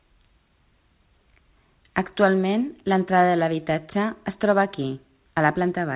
Actualment l'entrada de l'habitatge es troba aquí, a la planta